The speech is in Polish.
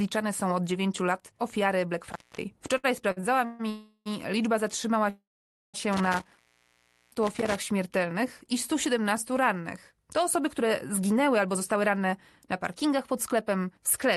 zliczane są od 9 lat ofiary Black Friday. Wczoraj sprawdzałam i liczba zatrzymała się śmiertelnych i 117 rannych. To osoby, które zginęły albo zostały ranne na parkingach pod sklepem, w sklepie